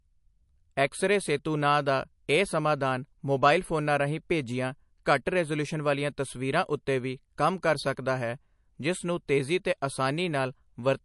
X-ray Setu ਨਾਂਅ ਦਾ ਇਹ ਸਮਾਧਾਨ ਮੋਬਾਇਲ ਫ਼ੋਨਾਂ ਰਾਹੀਂ ਭੇਜੀਆਂ ਘੱਟ ਰੈਜ਼ੋਲਿਯੂਸ਼ਨ ਵਾਲੀਆਂ ਤਸਵੀਰਾਂ ਉੱਤੇ ਵੀ ਕੰਮ ਕਰ ਸਕਦਾ ਹੈ, ਜਿਸ ਨੂੰ ਤੇਜ਼ੀ ਤੇ ਆਸਾਨੀ ਨਾਲ ਵਰਤਿਆ